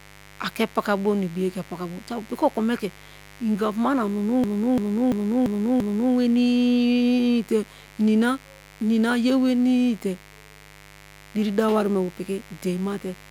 ake pakabo na ibiye ke pakabo japu piki okome ke ingrapu me na nunu weni̠i̠i te inina yewe ni̠i̠i̠ te diri dawa wari me bo̠ piki de-dmate